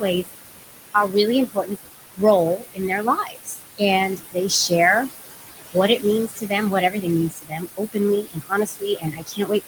plays a really important role in their lives. And they share what it means to them, what everything means to them, openly and honestly. And I can't wait for you to hear